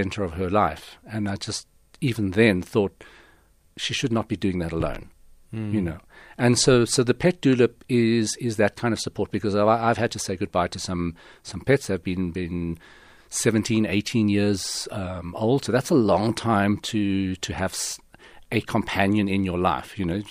of her life. And I just, even then, thought she should not be doing that alone. Mm. You hmm. know, and so, so the pet doulip is is that kind of support because I've, I've had to say goodbye to some some pets that have been been 17, 18 years um, old. So that's a long time to to have s- a companion in your life. You know,